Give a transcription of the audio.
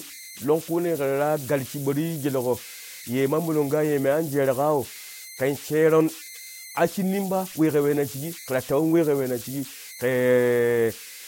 longkunee ke ta waraa gal shiɓo ti jeleƙo ye mamolongau ye me anjereƙou kɛn sheeron a shinnim pa wee kɛ weena shiƙi ke ta tewon we ke weena shiƙi kee